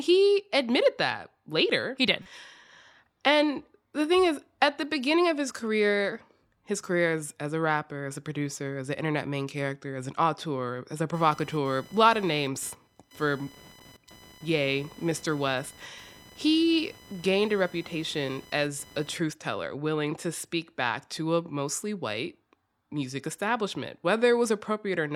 he admitted that later. He did. And the thing is, at the beginning of his career, his career as, as a rapper, as a producer, as an internet main character, as an auteur, as a provocateur, a lot of names for Ye, Mr. West. He gained a reputation as a truth teller, willing to speak back to a mostly white music establishment, whether it was appropriate or